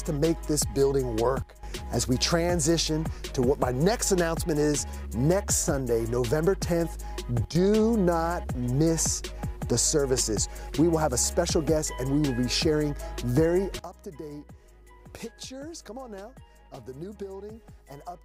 to make this building work as we transition to what my next announcement is next Sunday, November 10th. Do not miss the services. We will have a special guest and we will be sharing very up-to-date pictures, come on now, of the new building and